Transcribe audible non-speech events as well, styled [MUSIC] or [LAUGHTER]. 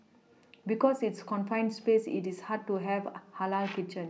[NOISE] because it's confined space it is hard to have [HESITATION] halal kitchen